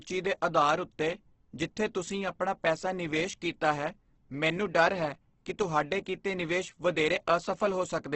ਦੇ ਅਧਾਰ ਉੱਤੇ ਜਿੱਥੇ ਤੁਸੀਂ ਆਪਣਾ ਪੈਸਾ ਨਿਵੇਸ਼ ਕੀਤਾ ਹੈ, ਮੈਨੂੰ ਡਰ ਹੈ ਕਿ ਤੁਹਾਡੇ ਕੀਤੇ ਨਿਵੇਸ਼ ਵਧੇਰੇ ਅਸਫ਼ਲ ਹੋ ਸਕਦੇ